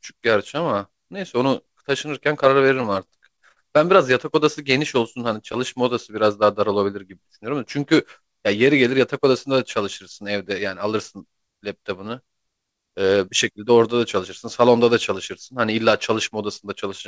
küçük gerçi ama neyse onu taşınırken karar veririm artık. Ben biraz yatak odası geniş olsun hani çalışma odası biraz daha dar olabilir gibi düşünüyorum. Çünkü ya yeri gelir yatak odasında da çalışırsın evde yani alırsın laptopunu. Ee, bir şekilde orada da çalışırsın. Salonda da çalışırsın. Hani illa çalışma odasında çalışacağım